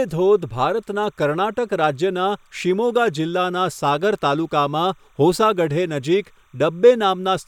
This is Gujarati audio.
ધોધ ભારતના કર્ણાટક રાજ્યના શિમોગા જિલ્લાના સાગર તાલુકામાં હોસાગઢે નજીક ડબ્બે નામના